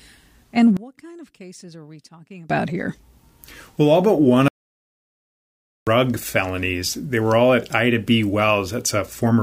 And what kind of cases are we talking about here? Well, all but one drug felonies. They were all at Ida B. Wells. That's a former